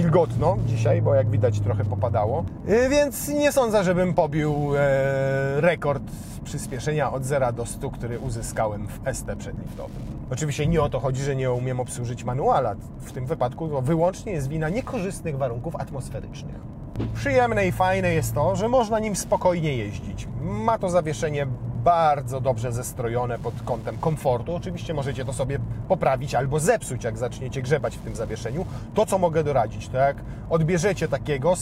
wilgotno dzisiaj, bo jak widać trochę popadało, y, więc nie sądzę, żebym pobił e, rekord przyspieszenia od 0 do 100, który uzyskałem w ST przedliftowym. Oczywiście nie o to chodzi, że nie umiem obsłużyć manuala. W tym wypadku to wyłącznie jest wina niekorzystnych warunków atmosferycznych. Przyjemne i fajne jest to, że można nim spokojnie jeździć. Ma to zawieszenie bardzo dobrze zestrojone pod kątem komfortu. Oczywiście możecie to sobie poprawić albo zepsuć, jak zaczniecie grzebać w tym zawieszeniu. To, co mogę doradzić, to jak odbierzecie takiego z